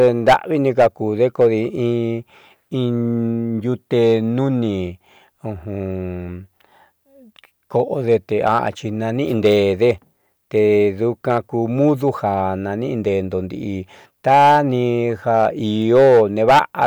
nika kude kodi inndiute nuni koode te aaa xinaani'inde'endo ndii toni jo io neeva'ando